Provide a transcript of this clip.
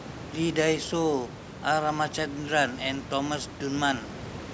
Lee Dai Soh R Ramachandran and Thomas Dunman